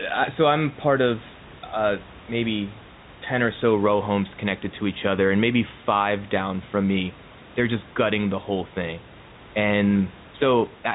so I'm part of uh maybe 10 or so row homes connected to each other and maybe five down from me. They're just gutting the whole thing. And so I